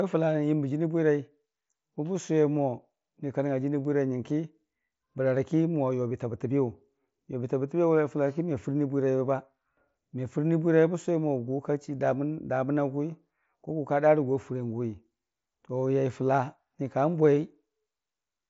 fəla n'yəmbə jənii bwirai wʊbən sʊwemo ni ka nəngnga jənii jənii bwirai nyəngki bərarəki məwoyobita bətəbiyʊ, yobita bətəbi yʊ afəlaiki me fɨrnii bwiraiwe me fɨnii bwiraiwe bən sʊwemo gʊ kachii daaməna gʊwi kəgʊ ka daarəgʊ a fɨrang gʊwi yai fəla ni kangbwei